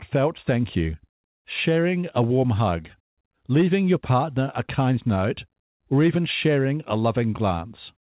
heartfelt thank you, sharing a warm hug, leaving your partner a kind note, or even sharing a loving glance.